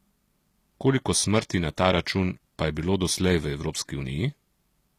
Koliko smrti na ta račun pa je bilo doslej v Evropski uniji?